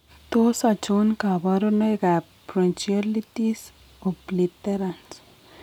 Tos achon kabarunaik ab bronchiolitis obliterans